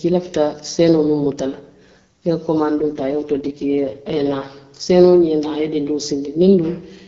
I lafita seenoo muŋ mutala, i ye komandoo taa, i ye woto dikki a ye a naa, senoo ñiŋ ye naa, i ye dindiŋo sindi; niŋ duŋ